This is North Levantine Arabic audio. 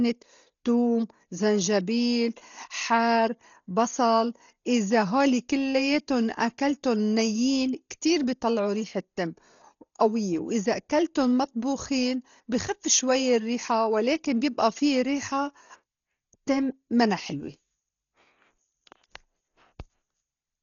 توم، زنجبيل، حر، بصل، إذا هولي كلّياتُن أكلْتُن نيّين كتير بي طلعو ريحة تم ئويّة وإذا أكلتُن مطبوخين بي خف شوي الرّيحة ولكن بيبئى في ريحة تم مَنَا حلوة.